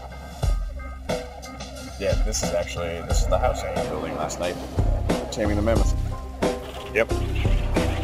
Yeah, this is actually this is the house I was building last night. Taming the Mammoth. Yep.